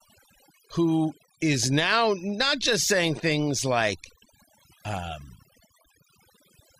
who is now not just saying things like, um,